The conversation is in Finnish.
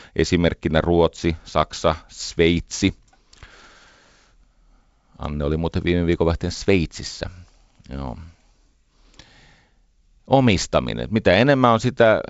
esimerkkinä Ruotsi, Saksa, Sveitsi. Anne oli muuten viime viikonvaihteen Sveitsissä. Joo. Omistaminen. Mitä enemmän on sitä